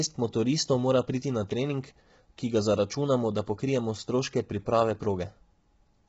šest motoristov mora priti na trening, ki ga zaračunamo, da pokrijemo stroške priprave proge.